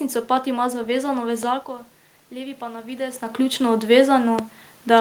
copat ima zavezano vezalko, levi pa navidez naključno odvezano, da